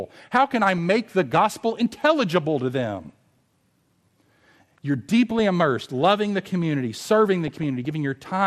How can I make the gospel intelligible to them? You're deeply immersed, loving the community, serving the community, giving your time